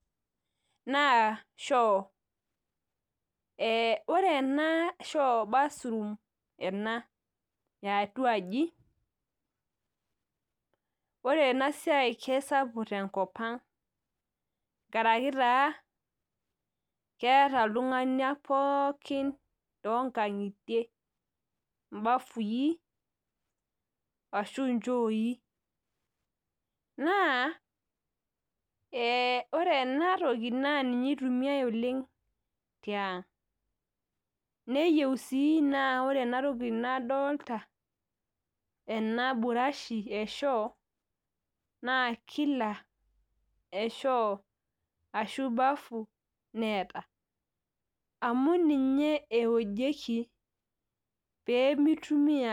naa choo ore ena naa bathroom ena eetatuaji ore ena siai naa kisapuk tenkopang' enkaraki taa naa keeta iltung'anak pooki too inkang'itie ibafui ,ashu ichooi, naa ore ena toki naa ninye itumiyai oleng' tiang' neyieu sii naa ore ena toki nadoolta ena burashi eshoo, naa kila shoo ashu bafu neeta amu ninye ewojieki pee mitumiya